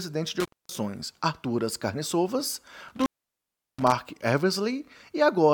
presidente de operações, Arturas Carnesovas, Mark Eversley e agora